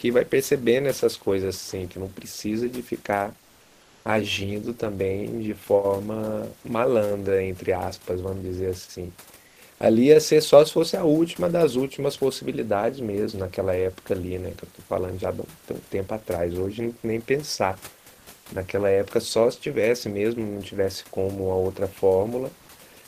e vai percebendo essas coisas assim, que não precisa de ficar agindo também de forma malandra, entre aspas, vamos dizer assim. Ali ia ser só se fosse a última das últimas possibilidades mesmo, naquela época ali, né, que eu tô falando já de um, de um tempo atrás. Hoje nem pensar. Naquela época, só se tivesse mesmo, não tivesse como uma outra fórmula.